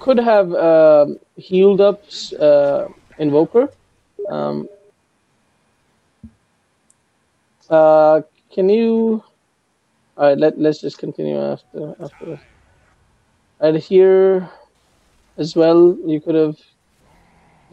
could have uh, healed up uh, Invoker. Um, uh, can you? All right, let let's just continue after after. Right here as well. You could have,